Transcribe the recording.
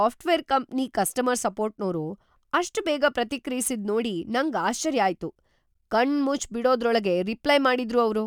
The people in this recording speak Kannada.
ಸಾಫ್ಟ್‌ವೇರ್ ಕಂಪ್ನಿ ಕಸ್ಟಮರ್ ಸಪೋರ್ಟ್‌ನೋರು ಅಷ್ಟ್‌ ಬೇಗ ಪ್ರತಿಕ್ರಿಯ್ಸಿದ್‌ ನೋಡಿ ನಂಗ್ ಆಶ್ಚರ್ಯ ಆಯ್ತು. ಕಣ್ಮುಚ್ಚ್‌ ಬಿಡೋದ್ರೊಳ್ಗೇ ರಿಪ್ಲೈ ಮಾಡಿದ್ರು ಅವ್ರು!